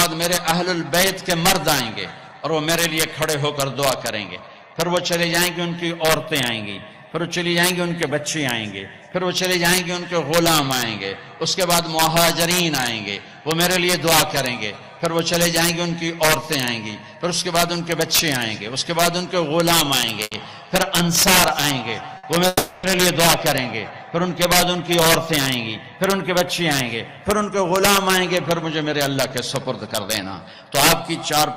بعد میرے اہل البیت کے مرد آئیں گے اور وہ میرے لیے کھڑے ہو کر دعا کریں گے پھر وہ چلے جائیں گے ان کی عورتیں آئیں گی پھر وہ چلی جائیں گے ان کے بچے آئیں گے پھر وہ چلے جائیں گے ان کے غلام آئیں گے اس کے بعد مہاجرین آئیں گے وہ میرے لیے دعا کریں گے پھر وہ چلے جائیں گے ان کی عورتیں آئیں گی پھر اس کے بعد ان کے بچے آئیں گے اس کے بعد ان کے غلام آئیں گے پھر انصار آئیں گے وہ میرے لیے دعا کریں گے پھر ان کے بعد ان کی عورتیں آئیں گی پھر ان کے بچے آئیں گے پھر ان کے غلام آئیں گے پھر مجھے میرے اللہ کے سپرد کر دینا تو آپ کی چارپائی